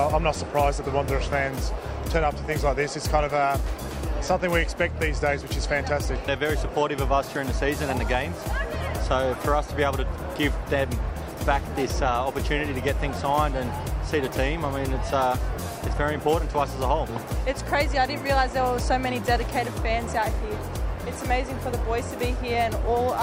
I'm not surprised that the Wanderers fans turn up to things like this. It's kind of a, uh, something we expect these days, which is fantastic. They're very supportive of us during the season and the games. So for us to be able to give them back this uh, opportunity to get things signed and see the team, I mean, it's uh, very important to us as a whole. It's crazy. I didn't realise there were so many dedicated fans out here. It's amazing for the boys to be here and all